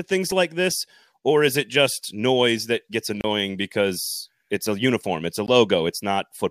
things like this or is it just noise that gets annoying because it's a uniform, it's a logo, it's not